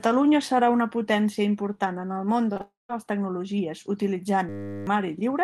Catalunya serà una potència important en el món de noves tecnologies utilitzant programari lliure